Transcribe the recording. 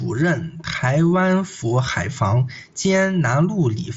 任台湾府海防兼南路理